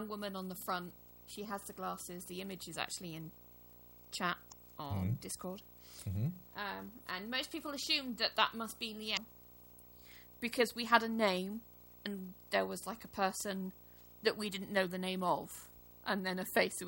woman on the front she has the glasses the image is actually in chat on mm discord mm-hmm. um and most people assumed that that must be liao because we had a name and there was like a person that we didn't know the name of and then a face that